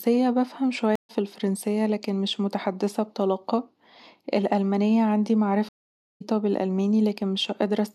بفهم شوية في الفرنسية، لكن مش متحدثه بطلاقة، الألمانية عندي معرفة بسيطة بالألماني، لكن مش قادره